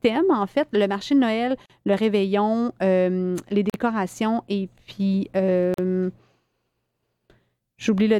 thèmes, en fait. Le marché de Noël, le réveillon, euh, les décorations et puis... Euh, j'oublie le